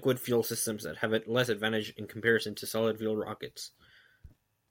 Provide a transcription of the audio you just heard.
liquid-fuel systems that have less advantage in comparison to solid-fuel rockets.